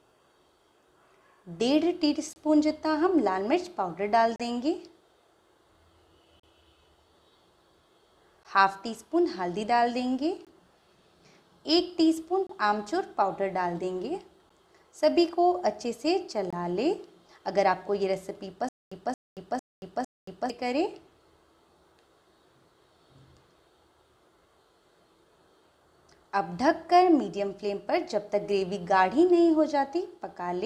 डेढ़ टीस्पून जितना हम लाल मिर्च पाउडर डाल देंगे हाफ टी स्पून हल्दी डाल देंगे एक टीस्पून आमचूर पाउडर डाल देंगे सभी को अच्छे से चला लें अगर आपको ये रेसिपी करें अब ढक कर मीडियम फ्लेम पर जब तक ग्रेवी गाढ़ी नहीं हो जाती पका ले